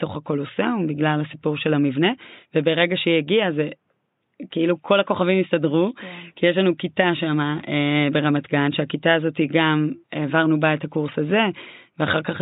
בתוך הקולוסיאום בגלל הסיפור של המבנה, וברגע שהיא הגיעה זה כאילו כל הכוכבים הסתדרו, yeah. כן. כי יש לנו כיתה שם אה, ברמת גן, שהכיתה הזאת היא גם, העברנו בה את הקורס הזה, ואחר כך